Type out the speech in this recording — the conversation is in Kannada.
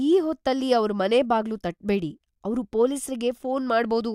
ಈ ಹೊತ್ತಲ್ಲಿ ಅವ್ರ್ ಮನೆ ಬಾಗ್ಲು ತಟ್ಬೇಡಿ. ಅವ್ರು ಪೊಲೀಸ್ರಿಗೆ ಫೋನ್ ಮಾಡ್ಬೋದು.